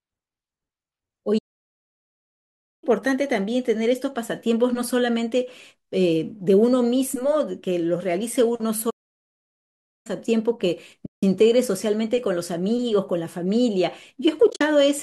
Oye, importante también tener estos pasatiempos, no solamente eh, de uno mismo, de que los realice uno solo, pasatiempo que integre socialmente con los amigos, con la familia. Yo he escuchado